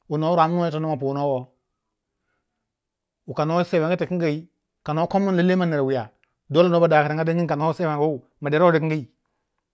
wuno rwamno yitono ma puno wo, wu kano sekugu tikangi kano komin lallai ma ner wiya dole no ba dakatanga dignin kano sekangu ma dero dikingi